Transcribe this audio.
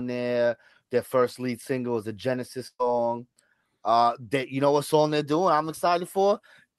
there. Their first lead single is a Genesis song. Uh, that you know what song they're doing? I'm excited for